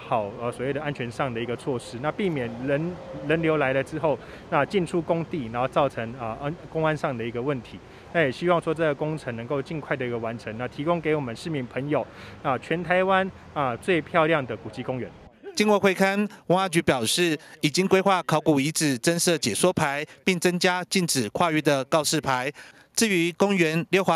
好呃所谓的安全上的一个措施，那避免人人流来了之后，那进出工地然后造成啊安公安上的一个问题。那也希望说这个工程能够尽快的一个完成，那提供给我们市民朋友啊全。台湾啊，最漂亮的古迹公园。经过会刊，文化局表示已经规划考古遗址增设解说牌，并增加禁止跨越的告示牌。至于公园溜滑